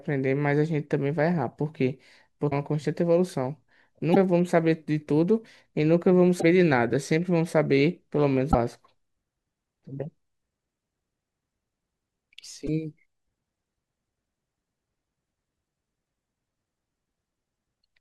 aprender, mais a gente também vai errar. Por quê? Porque uma constante evolução. Nunca vamos saber de tudo e nunca vamos saber de nada. Sempre vamos saber pelo menos básico. entendeu? Sim,